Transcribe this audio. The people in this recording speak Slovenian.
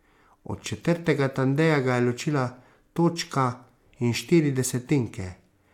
Od četrtega Tandeja ga je ločila točka in štiri desetinke.